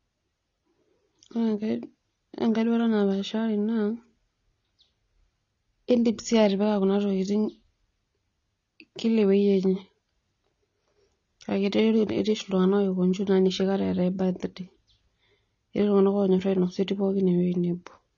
Na ke enkaiduata napaashari naa keidip sii atipika kuna tokitin kilaewiki aiteru ketii ltunganak oiko nji enoshi kata eetai birthday ketii ltunganak onyor ainosa etii ltunganak pookin ewueji nabo